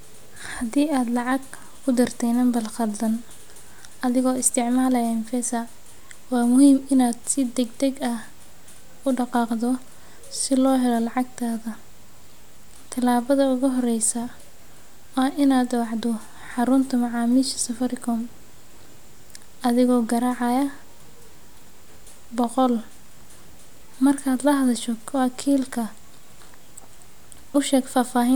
Haddii aad lacag ku dirtay nambar khaldan adigoo isticmaalaya M-Pesa, waa muhiim in aad si degdeg ah u dhaqaaqdo si loo helo lacagtaada. Talaabada ugu horreysa waa in aad wacdo xarunta macaamiisha Safaricom adigoo garaacaya boqol. Markaad la hadasho wakiilka, u sheeg faahfaahinta